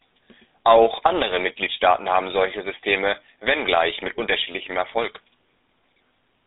Auch andere Mitgliedstaaten haben solche Systeme, wenngleich mit unterschiedlichem Erfolg.